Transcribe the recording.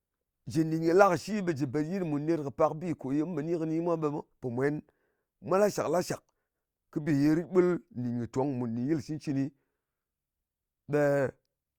jɨ nɗin kɨ la kɨ shi ɓe jɨ bèt yɨt mùn ner kɨ̀ pàk bì mu pò ni kɨni mwa, ɓe mwa pò mwen, mwa lashàk-lashàk kɨ bi ye rit ɓul nɗin kɨ tong mùn nɗin yɨl shɨ cɨncɨni. Ɓe